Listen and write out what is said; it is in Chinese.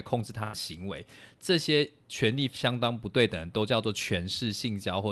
控制他的行为。这些权力相当不对等，都叫做权势性交或